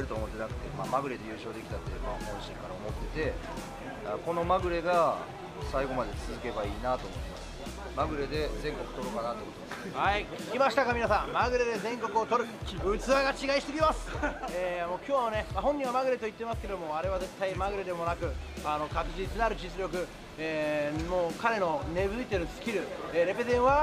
ると思ってなくて、まあ、まぐれで優勝できたって、まあ、本心から思っててこのまぐれが最後まで続けばいいなと思います。まぐれで全国取ろうかなと思ってますはい来ましたか皆さんまぐれで全国を取る器が違いすぎます、えー、もう今日はね、まあ、本人はまぐれと言ってますけどもあれは絶対まぐれでもなくあの確実なる実力、えー、もう彼の根付いてるスキル、えー、レペゼンは